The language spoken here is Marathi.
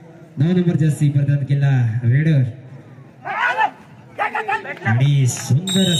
नऊ नंबर जर्सी प्रदान केला रेडर आणि सुंदर